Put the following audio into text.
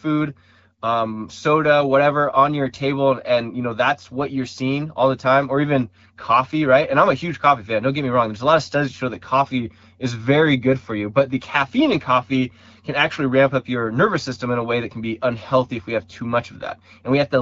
food, um, soda, whatever on your table, and you know, that's what you're seeing all the time, or even coffee, right? And I'm a huge coffee fan. Don't get me wrong. There's a lot of studies that show that coffee is very good for you, but the caffeine in coffee can actually ramp up your nervous system in a way that can be unhealthy if we have too much of that. And we have to